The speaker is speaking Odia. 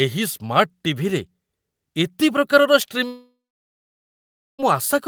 ଏହି ସ୍ମାର୍ଟ ଟି.ଭି.ରେ ଏତେ ପ୍ରକାରର ଷ୍ଟ୍ରିମିଂ ମୁଁ ଆଶା